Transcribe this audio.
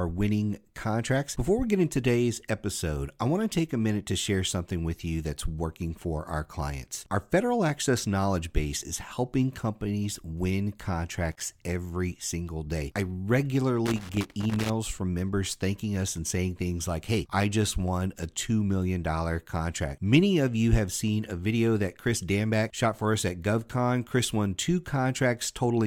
winning contracts. Before we get into today's episode, I want to take a minute to share something with you that's working for our clients. Our federal access knowledge base is helping companies win contracts every single day. I regularly get emails from members thanking us and saying things like, Hey, I just won a $2 million contract. Many of you have seen a video that Chris Danback shot for us at GovCon. Chris won two contracts totaling